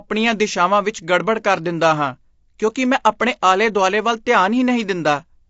ਆਪਣੀਆਂ ਦਿਸ਼ਾਵਾਂ ਵਿੱਚ ਗੜਬੜ ਕਰ ਦਿੰਦਾ ਹਾਂ ਕਿਉਂਕਿ ਮੈਂ ਆਪਣੇ ਆਲੇ ਦੁਆਲੇ ਵੱਲ ਧਿਆਨ ਹੀ ਨਹੀਂ ਦਿੰਦਾ